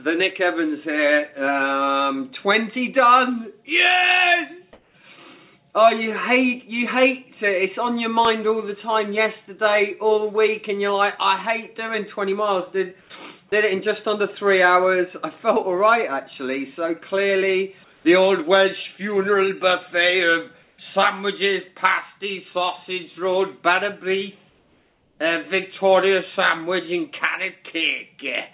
the Nick Evans here. Um, 20 done. Yes! Oh, you hate, you hate it. It's on your mind all the time, yesterday, all week, and you're like, I hate doing 20 miles. Did, did it in just under three hours. I felt alright, actually. So clearly, the old Welsh funeral buffet of sandwiches, pasties, sausage roll, butter a Victoria sandwich and carrot cake